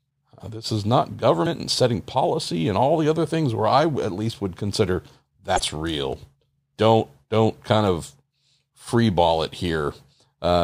Uh, this is not government and setting policy and all the other things where I at least would consider that's real. Don't don't kind of freeball it here uh,